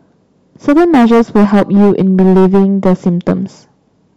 certain measures will help you in relieving the symptoms